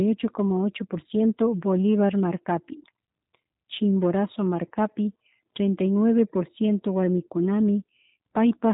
y ocho como ocho por ciento Bolivar maracapi, chimborazo markapi treinta y nueve por ciento warmikunami paypak